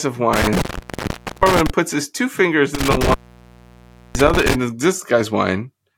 of wine. puts his two fingers in this guy's wine,